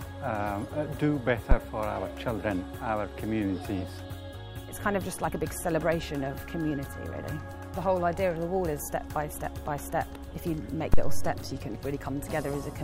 um, do better for our children, our communities. It's kind of just like a big celebration of community really. The whole idea of the wall is step by step by step. If you make little steps you can really come together as a